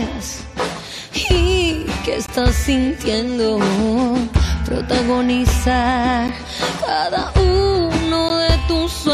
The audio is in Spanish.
que estás sintiendo. Protagonizar cada uno de tus